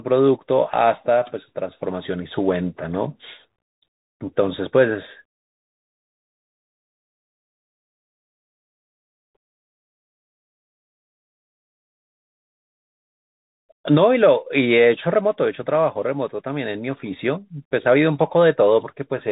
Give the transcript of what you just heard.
producto hasta pues su transformación y su venta, ¿no? Entonces, pues No, y, lo, y he hecho remoto, he hecho trabajo remoto también en mi oficio. Pues ha habido un poco de todo porque pues